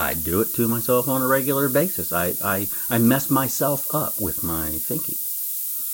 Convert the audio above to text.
I do it to myself on a regular basis. I, I, I mess myself up with my thinking.